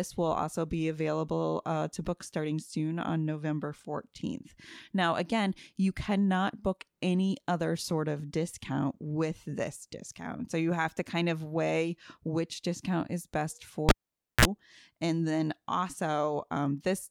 this will also be available uh, to book starting soon on November 14th. Now, again, you cannot book any other sort of discount with this discount. So you have to kind of weigh which discount is best for And then also, um, this